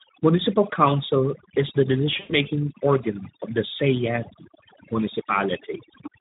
Municipal Council is the decision making organ of the Seyhan Municipality.